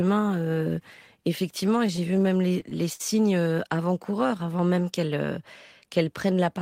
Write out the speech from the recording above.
chemin effectivement, et j'ai vu même les, les signes avant-coureurs, avant même qu'elle qu'elle prenne la